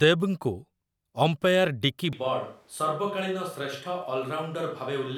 ଦେବ୍‌ଙ୍କୁ umpire Dickie Bird ସର୍ବକାଳୀନ ଶ୍ରେଷ୍ଠ allrounder ଭାବେ